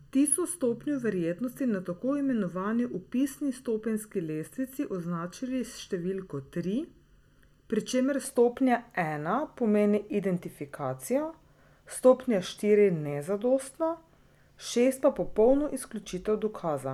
Ti so stopnjo verjetnosti na tako imenovani opisni stopenjski lestvici označili s številko tri, pri čemer stopnja ena pomeni identifikacijo, stopnja štiri nezadostno, šest pa popolno izključitev dokaza.